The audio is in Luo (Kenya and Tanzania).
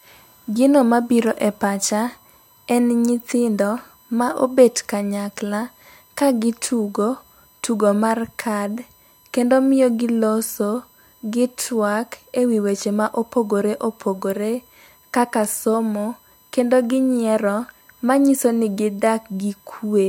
Gino mabiro e pacha en nyithindo ma obet kanyakla ka gitugo tugo mar kad. Kendo miyo giloso, gitwak e wi weche ma opogore opogore, kaka somo kendo ginyiero. Manyiso ni gidak gi kwe